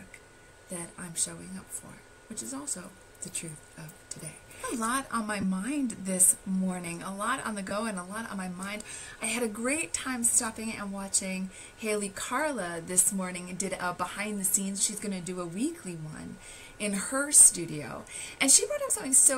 that I'm showing up for, which is also the truth of today. A lot on my mind this morning, a lot on the go and a lot on my mind. I had a great time stopping and watching Hali Karla this morning and did a behind the scenes. She's going to do a weekly one in her studio. And she brought up something so